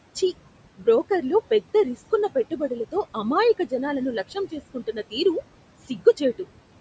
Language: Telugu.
ఛీ! బ్రోకర్లు పెద్ద రిస్కున్న పెట్టుబడులతో అమాయక జనాలని లక్ష్యం చేసుకుంటున్న తీరు సిగ్గు చేటు!